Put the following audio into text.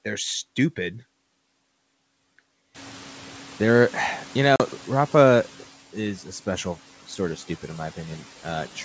They're stupid. They're you know Rafa is a special sort of stupid in my opinion. Uh,